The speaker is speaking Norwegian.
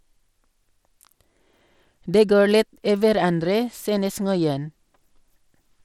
Det går litt i hverandre, synes Nguyen.